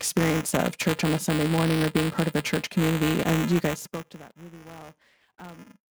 experience of church on a Sunday morning or being part of a church community. And you guys spoke to that really well. Um,